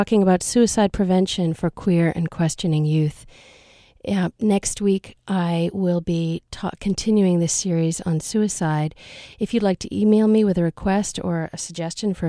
talking about suicide prevention for queer and questioning youth next week, I will be ta- continuing this series on suicide. If you'd like to email me with a request or a suggestion for